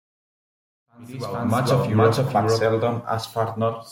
It is found throughout much of Europe but seldom as far north